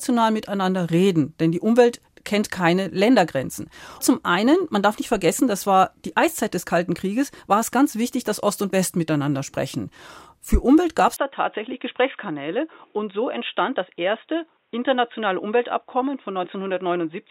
miteinander reden, denn die Umwelt kennt keine Ländergrenzen. Zum einen, man darf nicht vergessen, das war die Eiszeit des Kalten Krieges, war es ganz wichtig, dass Ost und West miteinander sprechen. Für Umwelt gab es da tatsächlich Gesprächskanäle und so entstand das erste internationale Umweltabkommen von 1979.